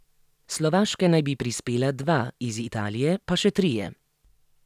S Slovaške naj bi prispela dva, iz Italije pa še trije.